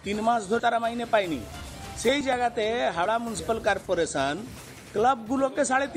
তিন মাস ধরে তারা মাইনে পায়নি সেই জায়গাতে হাওড়া মিউনিসিপ্যাল কর্পোরেশন ক্লাবগুলোকে সাড়ে